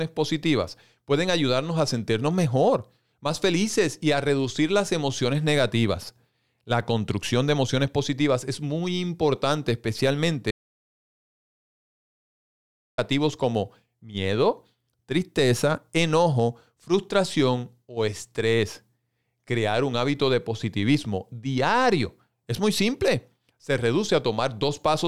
positivas pueden ayudarnos a sentirnos mejor, más felices y a reducir las emociones negativas. La construcción de emociones positivas es muy importante, especialmente negativos como miedo, tristeza, enojo, frustración o estrés crear un hábito de positivismo diario. Es muy simple. Se reduce a tomar dos pasos